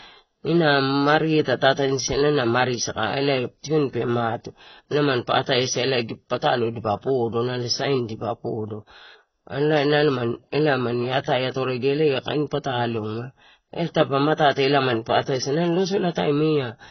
Ena mari eh ta tatanisisa-la, na mari saka. Ele tioni pe mate. Ela manpa atae asa, ela patalo dipa podo, ela nalo sain dipa podo. Nalo elai mani atae atoraidia elae kain pataloai. E tape matate la manpa atae asa, nalo losolataim ea.